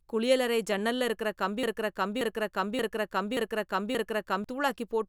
குளியலறை ஜன்னல்ல இருக்கற கம்பி தூளாக்கி